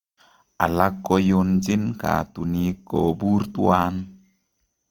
Alak koiyonjin kaatunik kobuur twan